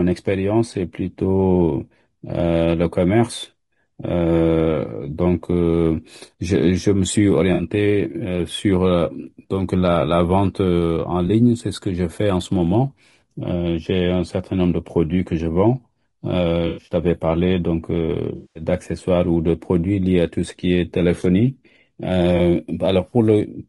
expérience est plutôt euh, le commerce. Euh, donc, euh, je, je me suis orienté euh, sur euh, donc la, la vente euh, en ligne. C'est ce que je fais en ce moment. Euh, j'ai un certain nombre de produits que je vends. Euh, je t'avais parlé donc euh, d'accessoires ou de produits liés à tout ce qui est téléphonie. Euh, alors pour le